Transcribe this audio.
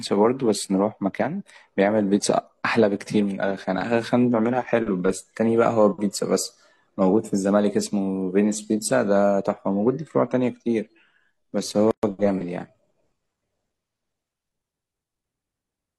برضو بس نروح مكان بيعمل بيتزا احلى بكتير من اغا خان اغا خان بيعملها حلو بس التاني بقى هو بيتزا بس موجود في الزمالك اسمه فينيس بيتزا ده تحفة موجود ليه فروع تانية كتير بس هو جامد يعني